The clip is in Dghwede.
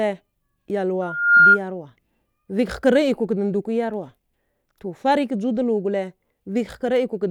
da yarwa vəik hkara kadikada nduki yarwa farika juwada luwa gole zdik hkara kadikada